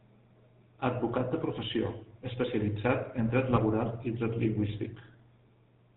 Advocat de professió, especialitzat en dret laboral i dret lingüístic.